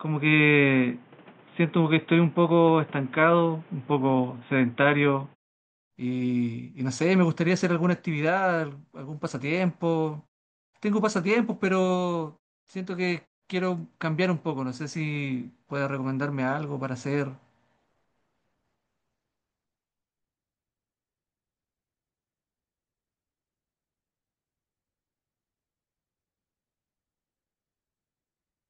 como que siento que estoy un poco estancado, un poco sedentario y, y no sé, me gustaría hacer alguna actividad, algún pasatiempo. Tengo pasatiempos, pero siento que quiero cambiar un poco. No sé si puedes recomendarme algo para hacer.